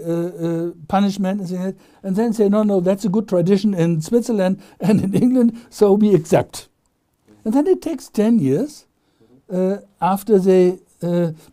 uh, punishment and, like and then say, no, no, that's a good tradition in Switzerland and in England, so we accept. And then it takes 10 years uh, after they uh,